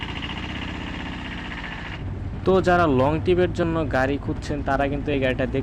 তো যারা লং ট্রিপের জন্য গাড়ি খুঁজছেন তারা কিন্তু এই গাড়িটা